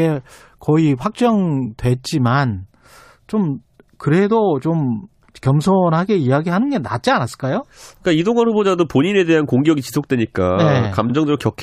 게 거의 확정됐지만 좀 그래도 좀 겸손하게 이야기하는 게 낫지 않았을까요? 그러니까 이동관 후보자도 본인에 대한 공격이 지속되니까 네. 감정적으로 격해질